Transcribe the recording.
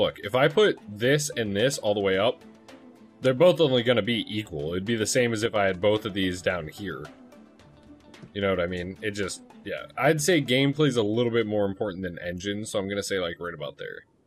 look, if I put this and this all the way up, they're both only going to be equal. It'd be the same as if I had both of these down here. You know what I mean? It just, yeah. I'd say gameplay's a little bit more important than engine, so I'm going to say like right about there.